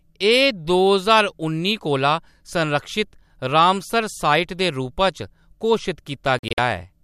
एह्‌‌ दो ज्हार उन्नी कोला संरक्षित रामसर साइट दे रूपा च घोशत कीता गेआ ऐ।